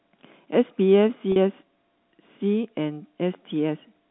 S P F C S C and S T S